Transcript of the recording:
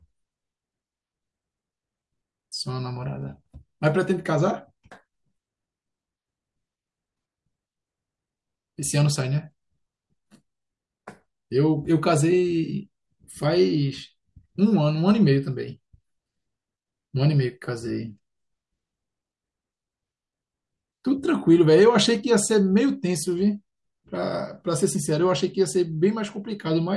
Só uma namorada. Mas pretende casar? Esse ano sai, né? Eu, eu casei faz um ano, um ano e meio também. Um ano e meio que casei. Tudo tranquilo, velho. Eu achei que ia ser meio tenso, viu? Pra, pra ser sincero, eu achei que ia ser bem mais complicado, mas